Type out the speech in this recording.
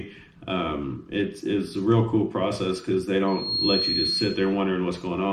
Um, it's, it's a real cool process because they don't let you just sit there wondering what's going on.